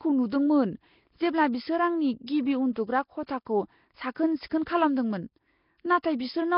नुदोंमोन, जेब्ला बिसोर आंनि गिबि उन्दुग्रा खथाखौ साखोन सिखोन खालामदोंमोन, नाथाय बिसोरनाव